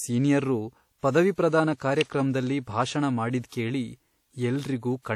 ಸೀನಿಯರ್ರು ಪದವಿಪ್ರದಾನ ಕಾರ್ಯಕ್ರಮ್ದಲ್ಲಿ ಭಾಷಣ ಮಾಡಿದ್ ಕೇಳಿ ಎಲ್ರಿಗೂ